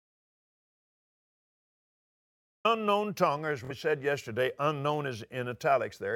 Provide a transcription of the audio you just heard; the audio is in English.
unknown tongue, as we said yesterday, unknown is in italics there.